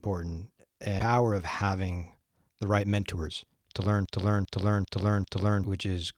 important, and power of having the right mentors to learn which is